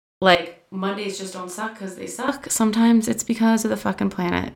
like, Mondays just don't suck because they suck. Sometimes it's because of the fucking planet.